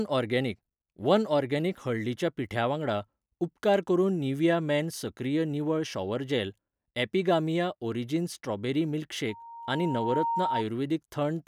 one organic, one organic हळदीच्या पिठ्या वांगडा, उपकार करून निव्हिया मेन सक्रिय निवळ shower gel, Epigamia origins strawberry milkshake आनी नवरत्न आयुर्वेदिक थंड